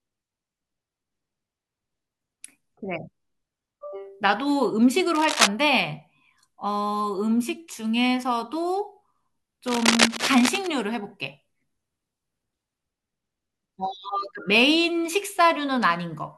그래. 나도 음식으로 할 건데, 어, 음식 중에서도 좀 간식류를 해볼게. 그러니까 메인 식사류는 아닌 거.